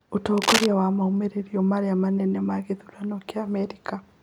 ũtongoria wa maũmĩrĩro marĩa manene ma gĩthurano kĩa Amerika